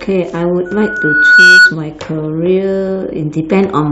okay I would like to choose my career it depend on my